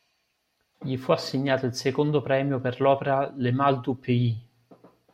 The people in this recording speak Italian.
Gli fu assegnato il secondo premio per l'opera "Le mal du pays".